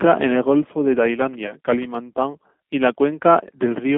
en el golfo de Tailandia, Kalimantan y la cuenca del río